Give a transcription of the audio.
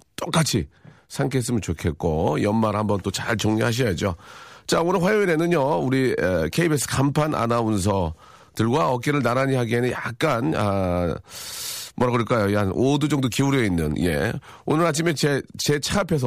똑같이 상쾌했으면 좋겠고 연말 한번 또 잘 정리하셔야죠. 자, 오늘 화요일에는요, 우리 KBS 간판 아나운서 들과 어깨를 나란히 하기에는 약간 아 뭐라 그럴까요? 한 5도 정도 기울여 있는, 예. 오늘 아침에 제, 제 차 앞에서